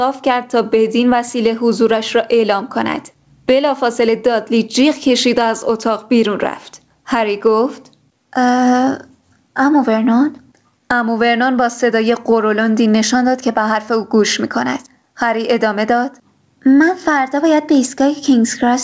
صاف کرد تا بدین وسیله حضورش را اعلام کند. بلافاصله دادلی جیغ کشید و از اتاق بیرون رفت. هری گفت: امو ورنان؟ امو ورنان با صدای قرولندی نشان داد که به حرف او گوش می هری ادامه داد من فردا باید به ایستگاه کینگزکراس